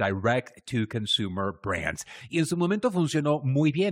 Direct to Consumer Brands. Y en su momento funcionó muy bien.